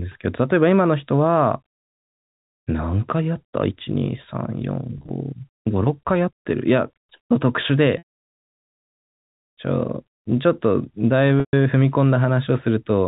ですけど、例えば今の人は、何回やった ?1、2、3、4、5、5、6回やってる。いや、ちょっと特殊で、ちょ、ちょっとだいぶ踏み込んだ話をすると、